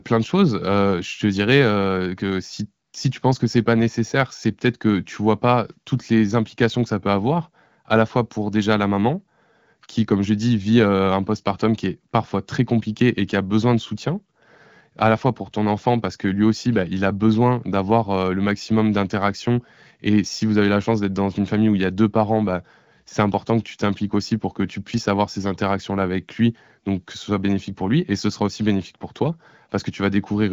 Plein de choses. Euh, je te dirais euh, que si, tu penses que c'est pas nécessaire, c'est peut-être que tu vois pas toutes les implications que ça peut avoir, à la fois pour déjà la maman, qui, comme je dis, vit un postpartum qui est parfois très compliqué et qui a besoin de soutien, à la fois pour ton enfant, parce que lui aussi, bah, il a besoin d'avoir euh, le maximum d'interactions. Et si vous avez la chance d'être dans une famille où il y a deux parents, bah, c'est important que tu t'impliques aussi pour que tu puisses avoir ces interactions-là avec lui, donc que ce soit bénéfique pour lui, et ce sera aussi bénéfique pour toi, parce que tu vas découvrir